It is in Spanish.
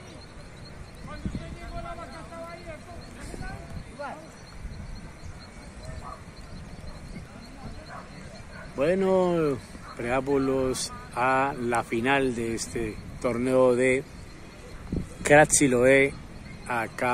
Bueno, preámbulos a la final de este torneo de Kratziloe acá